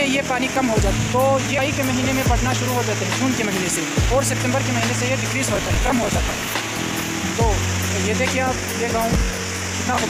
ये पानी कम हो जाता है तो ये जुलाई के महीने में बढ़ना शुरू हो जाता है जून के महीने से और सितंबर के महीने से ये डिक्रीज़ होता है कम हो जाता है तो ये देखिए आप ये गाँव कितना